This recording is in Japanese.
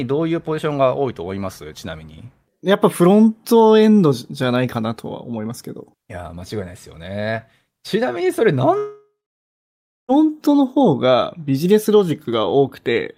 どういうポジションが多いと思いますちなみに。やっぱフロントエンドじゃないかなとは思いますけど。いや、間違いないですよね。ちなみにそれなんロントの方がビジネスロジックが多くて、